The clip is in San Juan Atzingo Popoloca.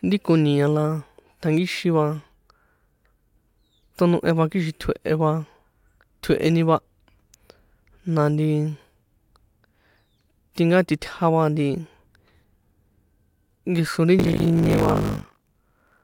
ri konia la tjankixin va tonohe va kixin tjue̱he va, tjue̱heni va na nti, tinka titja va nti nkexro ri nchekjine va na,